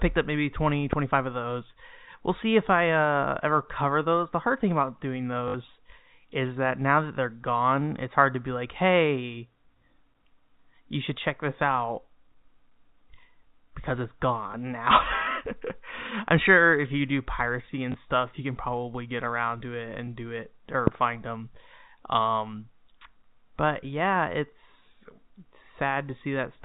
picked up maybe 20 25 of those. We'll see if I uh, ever cover those. The hard thing about doing those is that now that they're gone, it's hard to be like, "Hey, you should check this out." Because it's gone now. I'm sure if you do piracy and stuff, you can probably get around to it and do it or find them. Um, but yeah, it's sad to see that